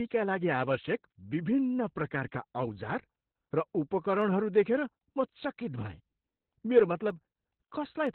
लागि आवश्यक विभिन्न प्रकारका औजार र उपकरणहरू देखेर म चकित भएँ। मेरो मतलब, कसलाई